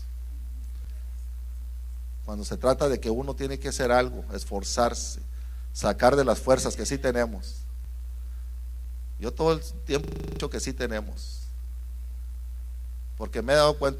Cuando se trata de que uno tiene que hacer algo, esforzarse, sacar de las fuerzas que sí tenemos. Yo todo el tiempo dicho que sí tenemos. Porque me he dado cuenta,